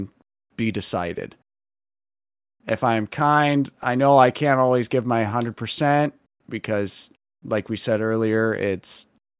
be decided. If I'm kind, I know I can't always give my 100% because like we said earlier, it's